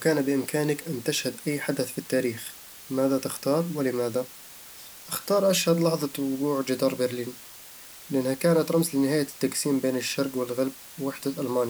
كان بإمكانك أن تشهد أي حدث في التاريخ، ماذا تختار، ولماذا؟ أختار أشهد لحظة وقوع جدار برلين لأنها كانت رمز لنهاية التقسيم بين الشرق والغرب ووحدة ألمانيا